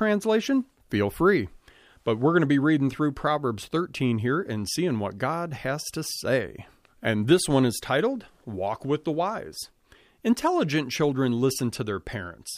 translation, feel free. But we're going to be reading through Proverbs 13 here and seeing what God has to say. And this one is titled Walk with the Wise. Intelligent children listen to their parents